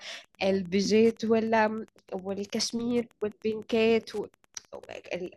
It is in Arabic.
البيجيت ولا والكشمير والبينكات و- وال-